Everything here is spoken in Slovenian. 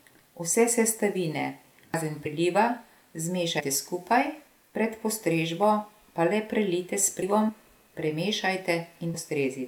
vse sestavine razen preliva zmešajte skupaj, pred postrežbo pa le prelijte s prelivom, premešajte in postrezite.